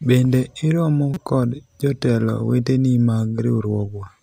bende iromo kod jotelo weteni mag riwruogwa ?